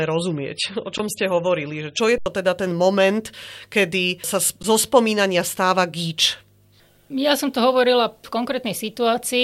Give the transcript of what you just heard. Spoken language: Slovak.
rozumieť? O čom ste hovorili? Že čo je to teda ten moment, kedy sa zo spomínania stáva gíč? Ja som to hovorila v konkrétnej situácii